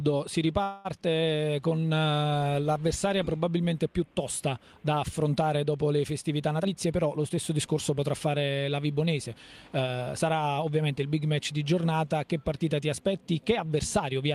si riparte con eh, l'avversaria probabilmente più tosta da affrontare dopo le festività natalizie, però lo stesso discorso potrà fare la Vibonese. Eh, sarà ovviamente il big match di giornata, che partita ti aspetti, che avversario vi